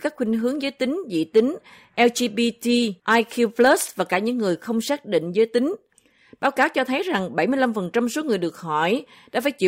các khuynh hướng giới tính, dị tính, LGBTIQ+, và cả những người không xác định giới tính. Báo cáo cho thấy rằng 75% số người được hỏi đã phải chịu